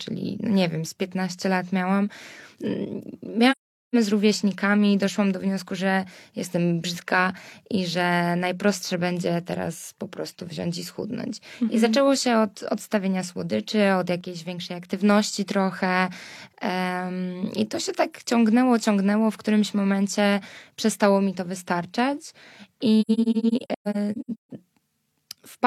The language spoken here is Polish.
czyli no nie wiem, z 15 lat miałam, mm, miałam z rówieśnikami, doszłam do wniosku, że jestem brzydka i że najprostsze będzie teraz po prostu wziąć i schudnąć. Mhm. I zaczęło się od odstawienia słodyczy, od jakiejś większej aktywności trochę, trochę. Um, I to się tak ciągnęło, ciągnęło. W którymś momencie przestało mi to wystarczać. I y,